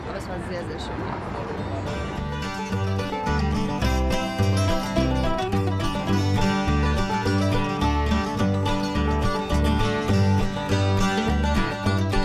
Aber es war sehr, sehr schön.